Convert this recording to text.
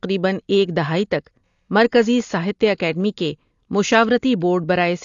تقریباً ایک دھائی تک مرکزی ساہتیہ اکیڈمی کے مشاورتی بورڈ برائے